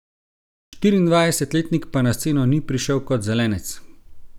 Štiriindvajsetletnik pa na sceno ni prišel kot zelenec.